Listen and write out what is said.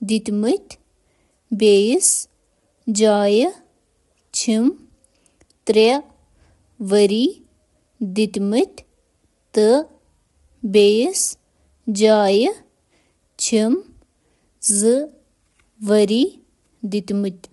زٕ۔ ترے- ؤری۔